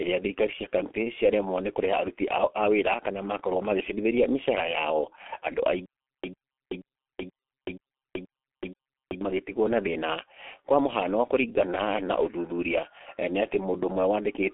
rĩrĩa thirikari cia kauntĩ ciaremwo nĩ kũrĩha aruti ao a wĩra, kana makorwo magĩcerithĩria micara yao, andũ aingĩ magĩtĩgwo na thĩna. Kwa mũhano kũrĩngana na ũthuthuria, nĩ atĩ mũndũ ũmwe wandĩkĩtwo